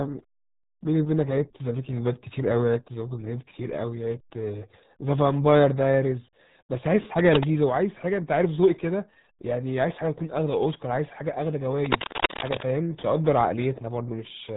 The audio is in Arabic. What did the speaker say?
بيني وبينك عدت ذا بريكنج باد كتير قوي عدت ذا ووكينج ديد كتير قوي عدت ذا فامباير دايريز بس عايز حاجه لذيذه وعايز حاجه انت عارف ذوقي كده يعني عايز حاجه تكون اخده اوسكار عايز حاجه اخده جوائز حاجه فاهم تقدر عقليتنا برضو مش